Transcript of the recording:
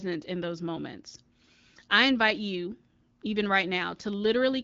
in those moments. I invite you, even right now, to literally